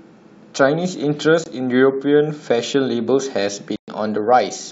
Chinese interest in european fashion labels has been on the rise